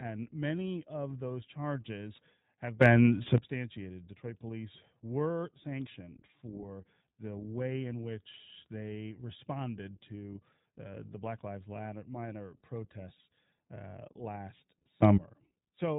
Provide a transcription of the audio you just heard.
And many of those charges have been substantiated. Detroit police were sanctioned for the way in which they responded to uh, the Black Lives Matter protests uh, last summer. So